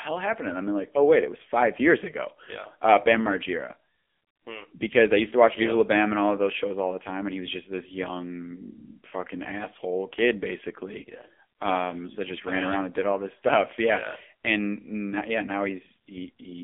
hell happened? to i And mean, like, oh wait, it was five years ago. Yeah. Uh, Bam Margera, hmm. because I used to watch Viva yeah. La Bam and all of those shows all the time, and he was just this young fucking asshole kid, basically. Yeah. Um, just that just fan. ran around and did all this stuff. Yeah. yeah. And not, yeah, now he's he he